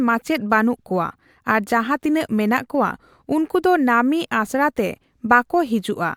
ᱢᱟᱪᱮᱫ ᱵᱟᱹᱱᱩᱜ ᱠᱚᱣᱟ ᱟᱨ ᱡᱟᱦᱟᱸ ᱛᱤᱱᱟᱹᱜ ᱢᱮᱱᱟᱜ ᱠᱚᱣᱟ ᱩᱱᱠᱩ ᱫᱚ ᱱᱟᱹᱢᱤ ᱟᱥᱲᱟ ᱛᱮ ᱵᱟᱠᱚ ᱦᱤᱡᱩᱜᱼᱟ ᱾